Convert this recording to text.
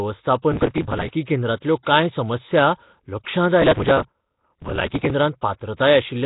वेवस्थापन करपी भलायकी केंद्रांतल्यो कांय समस्या लक्षांत आयल्यात म्हज्या. भलायकी केंद्रांत पात्रताय आशिल्ले